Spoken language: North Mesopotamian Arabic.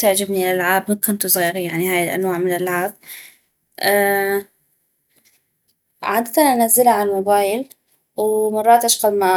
تعجبني الالعاب من كنتو زغيغي يعني هاي الأنواع من اللعب عادةً انزلا عل موبايل ومرات اشقد ما